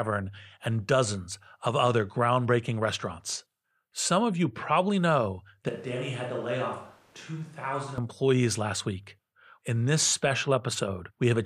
Tavern and dozens of other groundbreaking restaurants. Some of you probably know that Danny had to lay off 2,000 employees last week. In this special episode, we have a